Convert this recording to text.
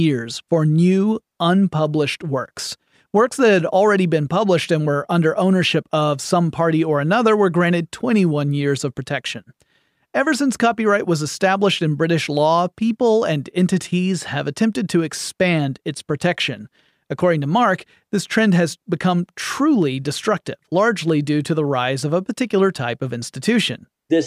years for new, unpublished works. Works that had already been published and were under ownership of some party or another were granted 21 years of protection. Ever since copyright was established in British law, people and entities have attempted to expand its protection. According to Mark, this trend has become truly destructive, largely due to the rise of a particular type of institution. This